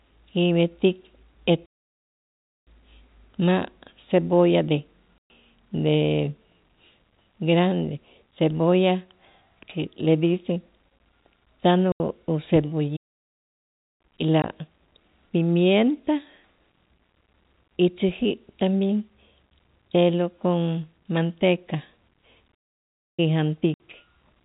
y b'etik ete ma' cebolla de de grande cebolla que le dicen tan u- ucebollin, la pimienta intzäjä' también, je'lo' con manteca kijantik.